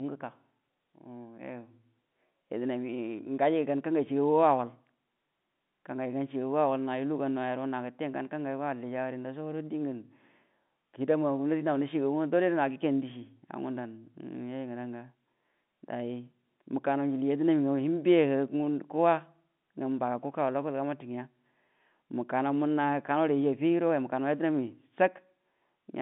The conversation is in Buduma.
ngwə gəka um yuoyo, yedəmi gə gajay gan kangai cəagagu ngwə auwal, kangan ngə gan cəagagu go auwal, narə lugu ganraya guə gan cəagagu ngwə alliya gəre, diengu kidama gumnati nau nacie gaga ngwə dola ra gəkəyənə diecie a ngundau ga day mukanaw njilie yedənamu ngamu hə nje yaga, ngundu kugu‘a ngamu baya kukawa lokal gomman ngəa, məka mənna kanori ayyu affiyay guəro ya məkanaw yedəmi sak ngə